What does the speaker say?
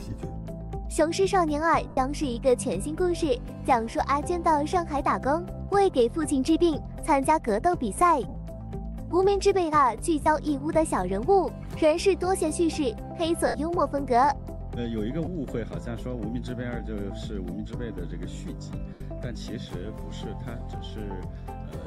喜剧。《雄狮少年二》将是一个全新故事，讲述阿娟到上海打工，为给父亲治病参加格斗比赛。《无名之辈二》聚焦义乌的小人物，人是多线叙事、黑色幽默风格。呃，有一个误会，好像说《无名之辈二》就是《无名之辈》的这个续集，但其实不是，它只是。